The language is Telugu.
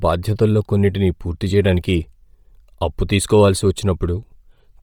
బాధ్యతల్లో కొన్నింటిని పూర్తిచేయడానికి అప్పు తీసుకోవలసి వచ్చినప్పుడు